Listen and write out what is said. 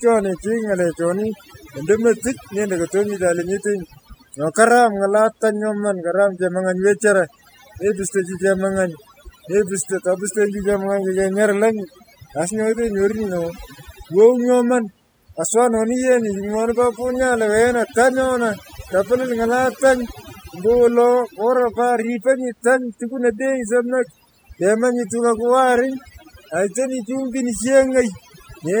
choni kigh ng’alechoni. ondomo tich endo kotomitan lenyetenyi. Nyo karam ny’ala tany nyoman. karam chemuny’any wechara. mepusto chi chemany’any. mepusto. atopustenyi chi chamang’any kukenyarlanyi. Kasi nyo wetenyi nyorni no. wow nyoman. Aswanoni yee kimwowanin papanyan lo. wena tany oo. tapili ny’ala tany. ombowolo. bora pat riponyi tany. tukwan odeny somok. kemonyi tukakuu wariny. aitoni chumbi sheny’ei. nee